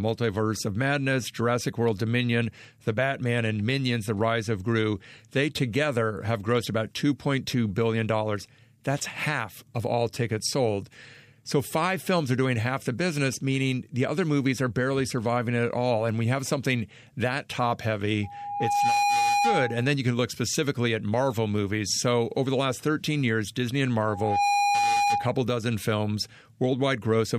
Multiverse of Madness, Jurassic World Dominion, The Batman, and Minions The Rise of Gru, they together have grossed about $2.2 billion. That's half of all tickets sold. So five films are doing half the business, meaning the other movies are barely surviving at all. And we have something that top heavy, it's not really good. And then you can look specifically at Marvel movies. So over the last 13 years, Disney and Marvel have released a couple dozen films, worldwide gross of